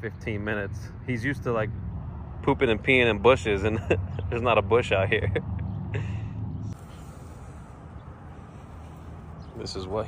15 minutes. He's used to like pooping and peeing in bushes and there's not a bush out here. This is what